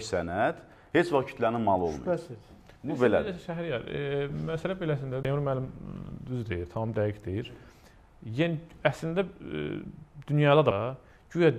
sənət heç vaxt kütlənin malı olmayıb. Şübhəsiz. Bu belədir. Şəhriyar, yəni, e, məsələ beləsindədir Teymur müəllim düz deyir, tam dəqiq deyir. Yəni əslində e, dünyada da güya